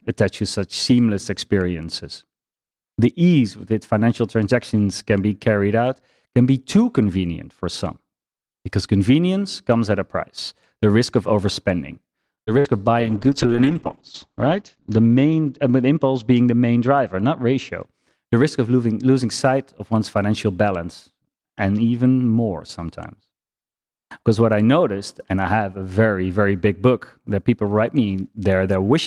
attached to such seamless experiences. The ease with which financial transactions can be carried out can be too convenient for some because convenience comes at a price. The risk of overspending, the risk of buying goods with an impulse, right? The main, uh, with impulse being the main driver, not ratio. The risk of losing, losing sight of one's financial balance, and even more sometimes. Because what I noticed, and I have a very, very big book that people write me their, their wishes